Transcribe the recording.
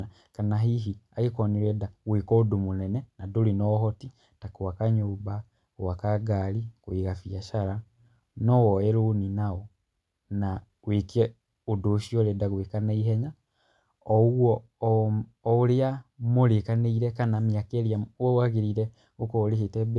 kana hihi angĩkorwo nĩũrenda gwĩka ũndũ mũnene na ndũrĩ na ũhoti ta gwaka nyũmba, gwaka ngari, kũiga biacara no woe rũni nao, na wĩke ũndũ ũcio ũrenda gwĩka naihenya, o ũguo o ũrĩa mũrĩkanĩire kana mĩaka ĩrĩa wagĩrĩire gũkorwo ũrĩhĩte